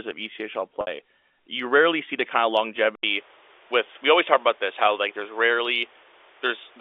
of ECHL play. You rarely see the kind of longevity. With we always talk about this, how like there's rarely, there's